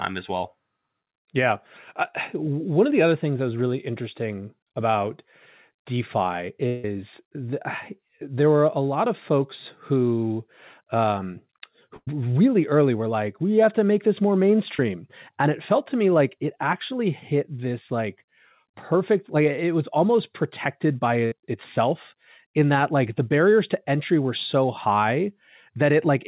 time as well. Yeah. Uh, one of the other things that was really interesting about DeFi is there were a lot of folks who, um, who really early were like, we have to make this more mainstream. And it felt to me like it actually hit this like perfect, like it was almost protected by it itself in that like the barriers to entry were so high that it like